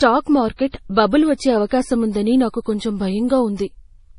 Stock market bubble వచ్చే అవకాశం ఉందని నాకు కొంచెం భయంగా ఉంది.